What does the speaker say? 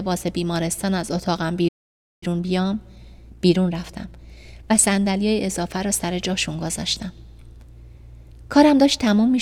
لباس بیمارستان از اتاقم بیرون بیام بیرون رفتم و صندلی اضافه را سر جاشون گذاشتم کارم داشت می